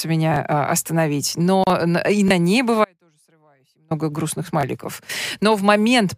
меня а, остановить, но и на ней бывает много грустных смайликов. Но в момент